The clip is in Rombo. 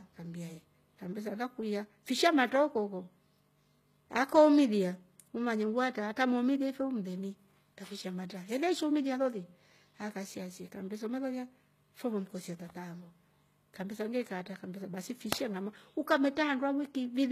kambia eeh ngambesa ngakuiya fisha matra oh koko akoomilia umanye watra yakoomilia ife u mlemi kafishia matra, ele eshuumilia loli akasia si kambesa umelolya ife ulimkosea tata afo kambesa neka atra basi fishia ukametraa handu a viti ivili